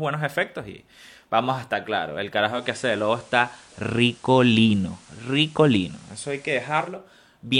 buenos efectos y vamos a estar claro. El carajo que hace de lobo está ricolino, ricolino. Eso hay que dejarlo bien